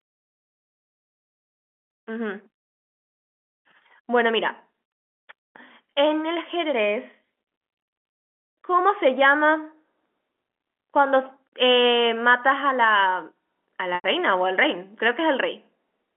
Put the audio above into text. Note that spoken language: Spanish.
Ujú. Bueno, mira, en el ajedrez, ¿cómo se llama? Cuando eh, matas a la, a la reina o al rey, creo que es el rey.